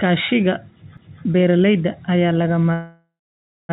Iskaashiga beeralayda ayaa lagama